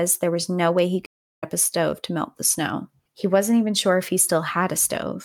there was no way he could up a stove to melt the snow. He wasn't even sure if he still had a stove.